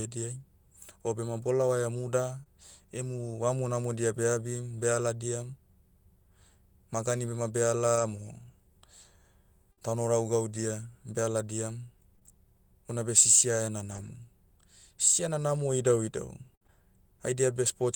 ediai. O bema bolaohaiam uda, emu vamu namodia beabim, bealadiam. Magani bema bealam o, tano rau gaudia bealadiam, houna beh sisia ena namo. Sisia na namo idauidau. Haidia beh sports